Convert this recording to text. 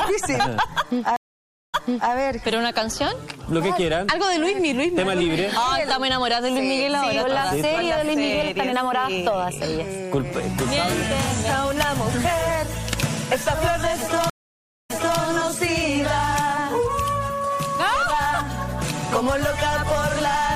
difícil. A ver. ¿Pero una canción? Lo que quieran. Algo de Luis Miguel, Luis Tema libre. Ah, estamos enamoradas de Luis Miguel ahora. la serie de Luis Miguel están enamoradas todas ellas. disculpe. culpable. una mujer esta flor desconocida. como loca por la